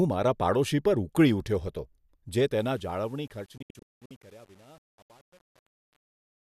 હું મારા પાડોશી પર ઉકળી ઉઠ્યો હતો, જે તેના જાળવણી ખર્ચની ચૂકવણી કર્યા વિના અપાર્ટમેન્ટ સમિતિમાં ચૂંટાવા